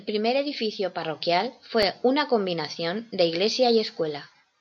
primer edificio parroquial fue una combinación de iglesia y escuela.